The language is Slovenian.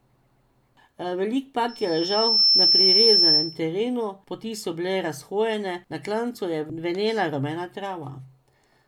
Veliki park je ležal na prirezanem terenu, poti so bile razhojene, na klancu je venela rumena trava.